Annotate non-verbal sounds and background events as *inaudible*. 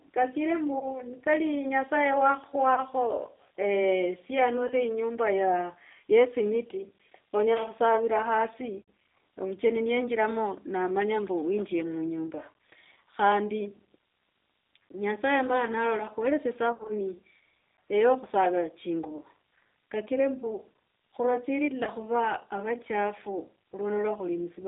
Kakire mbu ni kali. Nyasaye wakhwakho *hesitation* sianwa sye inyumba ye esimiti, onyela khusavira hasi no omucheni niyenjiramo namanya mbu winjire munyumba. Khandi nyasaye nalola akhweresie esavuni yo khusavira chinguvo kakire mbu, khulatsilila khuva avachafu luwono mwa khuli musivala